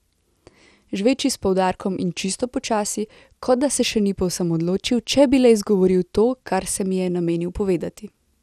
Žveči s poudarkom in čisto počasi, kot da se še ni povsem odločil, če bi le izgovoril to, kar se mi je namenil povedati.